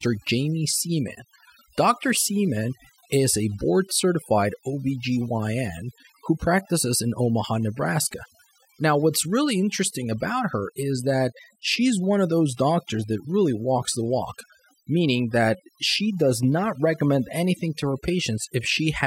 Jaime Seeman. Dr. Seeman is a board certified OBGYN who practices in Omaha, Nebraska. Now, what's really interesting about her is that she's one of those doctors that really walks the walk, meaning that she does not recommend anything to her patients if she has